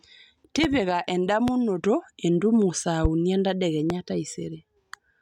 tipika endamunoto e ntumo saa uni entedekenya taisere